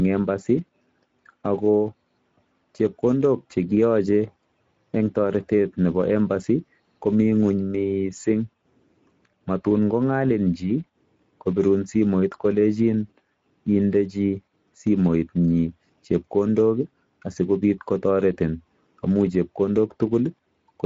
Embassy ako chepkondok che kiyache eng' taretet nepo Embassy ko mi ng'uny missing'. Matun kong'alin chi kopirun simoit kolechin indechi simoitnyi chepkondok asikopit kotaretin amun chepkondok tugul